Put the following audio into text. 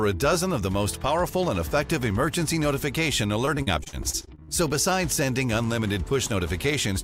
a dozen of the most powerful and effective emergency notification alerting options. So besides sending unlimited push notifications